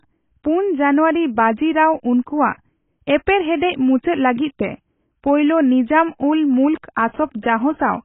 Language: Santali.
ᱯᱩᱱ ᱡᱟᱱᱩᱣᱟᱨᱤ ᱵᱟᱡᱤ ᱨᱟᱣ ᱩᱱᱠᱩᱣᱟᱜ ᱮᱯᱮᱨ ᱦᱮᱰᱮᱡ ᱢᱩᱪᱟᱹᱫ ᱞᱟᱹᱜᱤᱫ ᱛᱮ ᱯᱳᱭᱞᱳ ᱱᱤᱡᱟᱢᱼᱩᱞᱼᱢᱩᱞᱠ ᱟᱥᱚᱯᱷ ᱡᱟᱦ ᱥᱟᱣ